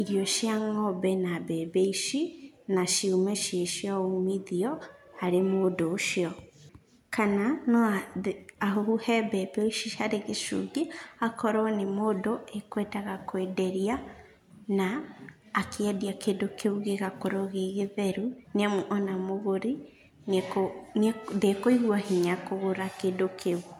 irio cia ngombe na mbembe ici, na ciume ciĩ cia umithio, harĩ mũndũ ũcio. Kana no a ahuhe mbembe ici harĩ gĩcungĩ, akorwo nĩ mũndũ ekwendaga kwenderia, na akĩendia kindũ kĩũ gĩgakorwo gĩ gĩtheru, nĩamu ona mũgũri nĩakũ ndekũigua hinya kũgũra kĩndũ kĩu.